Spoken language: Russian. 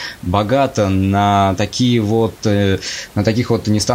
богата на такие вот, э, на таких вот